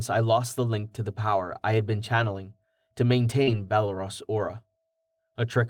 I lost the link to the power I had been channeling to maintain Belaros aura. A trickle